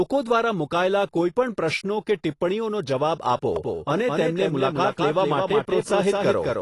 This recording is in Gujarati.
લોકો દ્વારા મુકાયેલા કોઈપણ પ્રશ્નો કે ટિપ્પણીઓનો જવાબ આપો અને તેમને મુલાકાત લેવા માટે પ્રોત્સાહિત કરો.